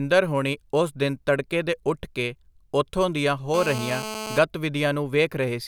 ਵਿੰਦਰ ਹੋਣੀ ਓਸ ਦਿਨ ਤੱੜਕੇ ਦੇ ਉੱਠ ਕੇ ਉੱਥੋਂ ਦੀਆਂ ਹੋ ਰਹੀਆਂ ਗਤਵਿਧੀਆਂ ਨੂੰ ਵੇਖ ਰਹੇ